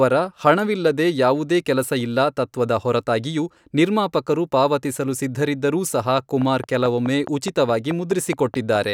ಅವರ 'ಹಣವಿಲ್ಲದೆ ಯಾವುದೇ ಕೆಲಸ ಇಲ್ಲ' ತತ್ವದ ಹೊರತಾಗಿಯೂ, ನಿರ್ಮಾಪಕರು ಪಾವತಿಸಲು ಸಿದ್ಧರಿದ್ದರೂ ಸಹ ಕುಮಾರ್ ಕೆಲವೊಮ್ಮೆ ಉಚಿತವಾಗಿ ಮುದ್ರಿಸಿಕೊಟ್ಟಿದ್ದಾರೆ.